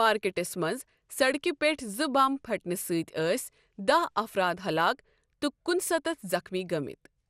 مارکیٹَس منٛز سڑکِہ پٮ۪ٹھ زٕ بمَب پھٹنہٕ سۭتۍ ٲسۍ داہ افراد ہلاک تہٕ کُنہٕ ستتھ زخمی گٔمٕتۍ۔